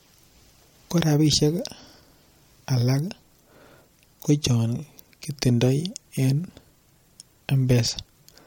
ko rapishek alak ko chon kitindoi en Mpesa